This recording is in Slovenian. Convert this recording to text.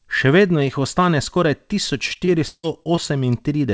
Še vedno jih ostane skoraj tisoč štiristo osemintrideset.